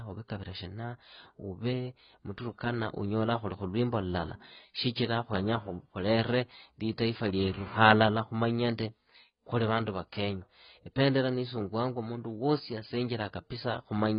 uve kavira shina, uve muturukana unyolaa khuli khu lwimbo lala, shichira khwenya khulere litaifa lyeru halala, khumanye ndi, khuli vandu va kenya, ipendera nisungwangwa mundu wosi yasinjiraa kapisa khumanya